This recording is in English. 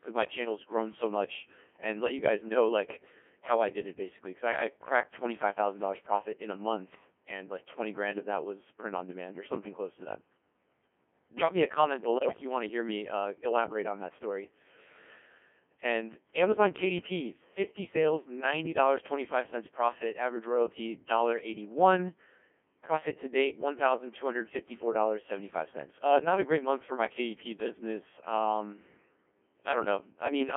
because my channel's grown so much and let you guys know, like, how I did it basically because I, I cracked twenty five thousand dollars profit in a month and like twenty grand of that was print on demand or something close to that. Drop me a comment below if you want to hear me uh, elaborate on that story. And Amazon KDP, 50 sales, $90.25 profit, average royalty eighty one, profit to date $1254.75 uh, not a great month for my kdp business um, I don't know. I mean,